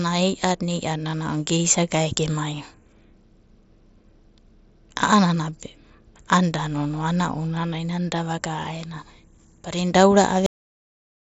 ei'adna i'iadina ounanai geisage gemaiva a'anana be a'anda da nonoa ounanai nana da vagana badina da aurava